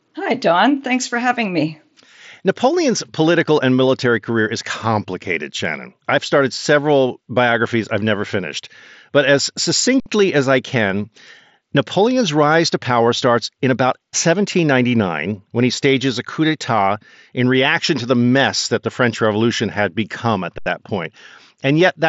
Hi, Don. Thanks for having me. Napoleon's political and military career is complicated, Shannon. I've started several biographies I've never finished. But as succinctly as I can, Napoleon's rise to power starts in about 1799 when he stages a coup d'etat in reaction to the mess that the French Revolution had become at that point. And yet, that